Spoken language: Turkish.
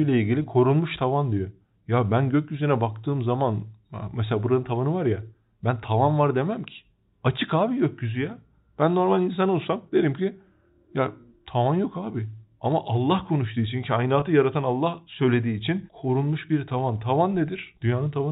ilgili korunmuş tavan diyor. Ya ben gökyüzüne baktığım zaman mesela buranın tavanı var ya ben tavan var demem ki. Açık abi gökyüzü ya. Ben normal insan olsam derim ki ya tavan yok abi. Ama Allah konuştuğu için, kainatı yaratan Allah söylediği için korunmuş bir tavan. Tavan nedir? Dünyanın tavanı